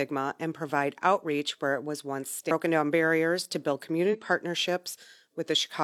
stigma and provide outreach where it was once broken down barriers to build community partnerships with the Chicago